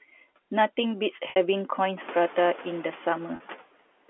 nothing beats having Coins Prata in the summer